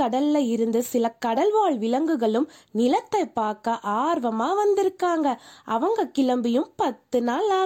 ஆழ்கடல்ல இருந்து சில கடல்வாழ் விலங்குகளும் நிலத்தை பார்க்க ஆர்வமாக வந்திருக்காங்க அவங்க கிளம்பியும் பத்து நாள்